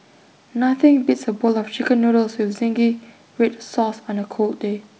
nothing beats A bowl of Chicken Noodles with Zingy Red Sauce on A cold day